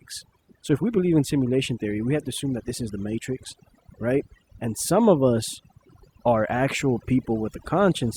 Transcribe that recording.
So, if we believe in simulation theory, we have to assume that this is the matrix, right? And some of us are actual people with a conscience,